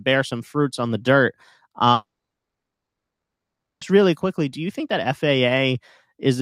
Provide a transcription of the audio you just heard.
bear some fruits on the dirt. Um, really quickly, do you think that FAA is